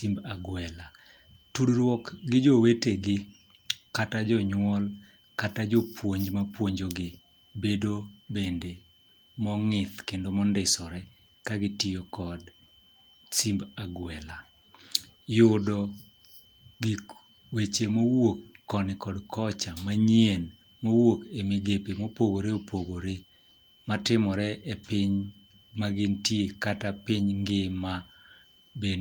simb agwela. Tudruok gi jowetegi, kata jonyuol, kata gi jopuonj mapuonjogi bedo bende mong'ith kendo mondisore ka gi tiyo kod simb agwela. Yudo gik weche mowuok koni kod kocha manyien mowuok e migepe mopogore opogore matimore epiny ma gintie kata piny ngima bende